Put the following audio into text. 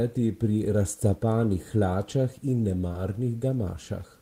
pri razcapanih hlačah in nemarnih gamašah?